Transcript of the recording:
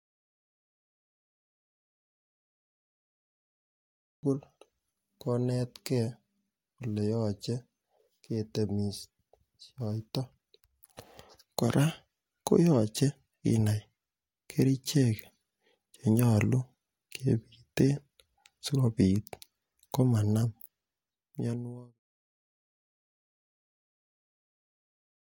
kopur konetgei ole yache ketemishaita. Kora ko yache inai kerichek che nyalun kepirten asikopit ko mnan mianwogik minutik che